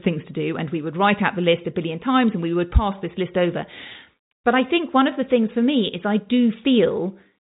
things to do and we would write out the list a billion times and we would pass this list over. But I think one of the things for me is I do feel